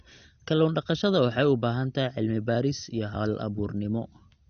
Kallun daqashada waxay u baahan tahay cilmi-baaris iyo hal-abuurnimo.